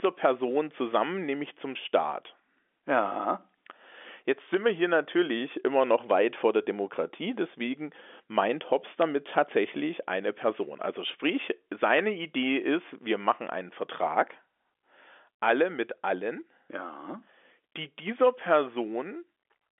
Person zusammen, nämlich zum Staat. Ja. Jetzt sind wir hier natürlich immer noch weit vor der Demokratie, deswegen meint Hobbes damit tatsächlich eine Person. Also sprich, seine Idee ist, wir machen einen Vertrag, alle mit allen, ja. die dieser Person